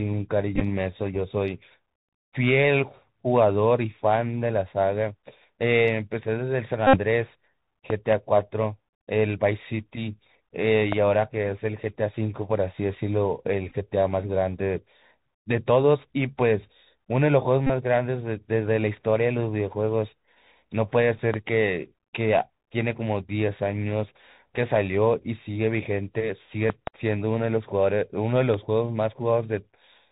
un cariño inmenso, yo soy fiel jugador y fan de la saga. Eh, empecé desde el San Andrés, GTA cuatro el Vice City, eh, y ahora que es el GTA cinco por así decirlo, el GTA más grande de todos y pues uno de los juegos más grandes de, de- de la historia de los videojuegos. No puede ser que, que a- tiene como 10 años que salió y sigue vigente, sigue siendo uno de los jugadores, uno de los juegos más jugados de,